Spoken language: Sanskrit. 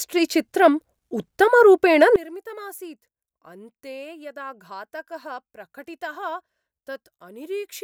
मिस्टरीचित्रं उत्तमरूपेण निर्मितम् आसीत्, अन्ते यदा घातकः प्रकटितः तत् अनिरीक्षितम्